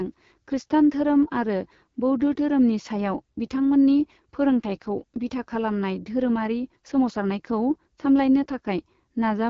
खृस्टान धोरोम आरो बौद्ध धोरोमनि सायाव बिथांमोननि फोरोंथायखौ बिथा खालामनाय धोरोमारि सोमावसारनायखौ सामलायनो थाखाय नाजाबाय